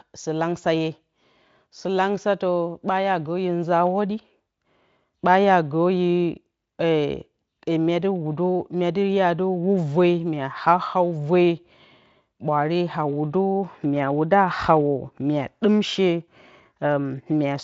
sǝ langsǝye, sǝlangsǝtǝ ɓa iya gǝ ee nza whǝdi, ɓa iya gǝ myedɨ iya jik vǝwa hau vǝw ɓwaare hauwǝ dɨ mye wuda hawǝ a dɨm she. ye